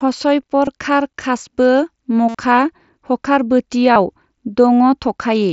हसयपरखारखासबो मखा हखारबोतिआव दङथखायि!